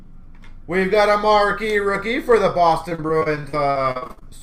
We've got a marquee rookie for the Boston Bruins of